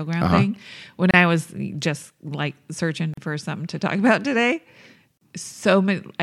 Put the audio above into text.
ground uh-huh. thing. When I was just like searching for something to talk about today, so many, I